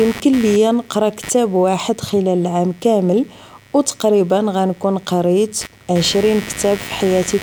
يمكن لي نقرا كتاب واحد خلال عام كامل وتقريبا نكون قريت 200 كتاب في حياتي